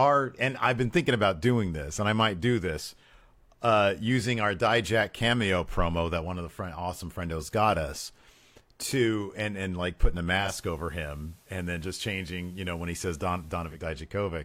our and I've been thinking about doing this, and I might do this uh, using our Dijak cameo promo that one of the friend, awesome friendos got us to and and like putting a mask over him and then just changing you know when he says Don Donovic Dijakovic